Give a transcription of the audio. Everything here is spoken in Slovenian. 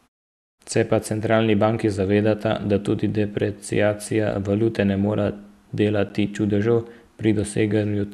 Se pa centralni banki zavedata, da tudi depreciacija valute ne more delati čudežev pri doseganju